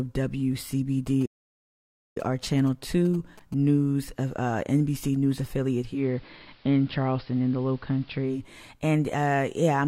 of WCBD, our Channel 2 news, uh, NBC News affiliate here in Charleston, in the Low Country. And uh, yeah, I'm